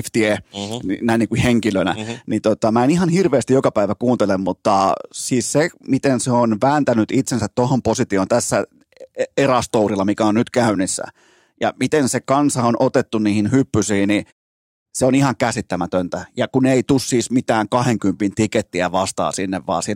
Swiftie, mm-hmm. näin niin kuin henkilönä, mm-hmm. niin tota, mä en ihan hirveästi joka päivä kuuntele, mutta siis se, miten se on vääntänyt itsensä tuohon positioon tässä e-, erastourilla, mikä on nyt käynnissä, ja miten se kansa on otettu niihin hyppysiin, niin se on ihan käsittämätöntä. Ja kun ei tule siis mitään 20 tikettiä vastaan sinne, vaan siihen.